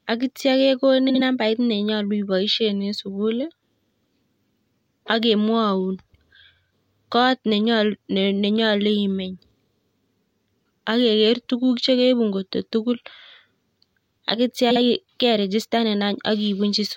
ak yeti nambait nenyolu iboishoen en sugul I ak kemwoun kot nenyolu imeny ak ke geer angoto keibu tuguk tugul ak ityo kesirun ibunyii